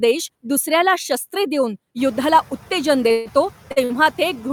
देश दुसऱ्याला शस्त्रे देऊन युद्धाला उत्तेजन देतो तेव्हा ते